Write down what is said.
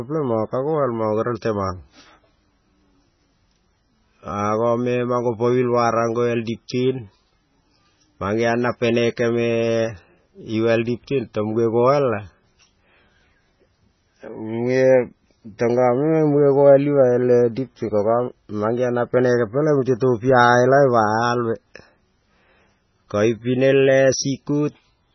peleng mono ka noal mongo gerel leman. Agome man go po mine el warangoi, ditin mangeon na penekeme ima el diptin tong mune no al a mangeon na peneke mute tong ngong meng munge goalo ba albe. Ko i pine ele sikut